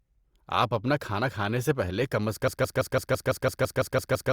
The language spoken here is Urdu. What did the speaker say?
آپ اپنا کھانا کھانے سے پہلے کم از کم